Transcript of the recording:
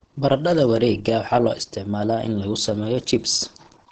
Baradhada wareegga waxaa loo isticmaalaa in lagu sameeyo chips.